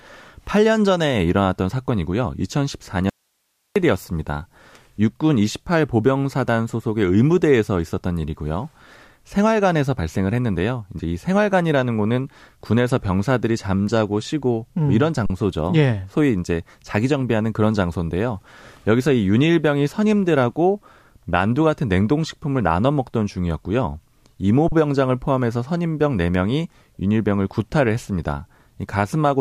8년 전에 일어났던 사건이고요. 2014년 7일이었습니다. 육군 28 보병사단 소속의 의무대에서 있었던 일이고요. 생활관에서 발생을 했는데요. 이제 이 생활관이라는 거는 군에서 병사들이 잠자고 쉬고 뭐 음. 이런 장소죠. 예. 소위 이제 자기 정비하는 그런 장소인데요. 여기서 이 윤일병이 선임들하고 만두 같은 냉동식품을 나눠 먹던 중이었고요. 이모병장을 포함해서 선임병 4명이 윤일병을 구타를 했습니다. 가슴하고